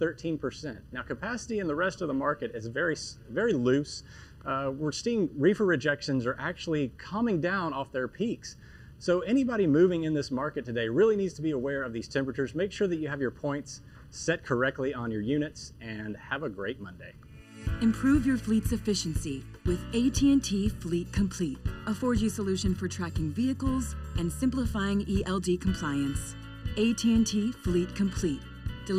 13%. Now capacity in the rest of the market is very, very loose. Uh, we're seeing reefer rejections are actually coming down off their peaks. So anybody moving in this market today really needs to be aware of these temperatures. Make sure that you have your points set correctly on your units and have a great Monday. Improve your fleet's efficiency with AT&T Fleet Complete, a 4G solution for tracking vehicles and simplifying ELD compliance. AT&T Fleet Complete,